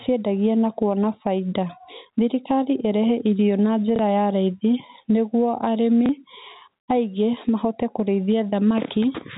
maciendagie na kwona baida. Thirikari ĩrehe irio na njĩra ya raithi nĩguo arĩmi aĩngĩ mahote kũrĩithia thamaki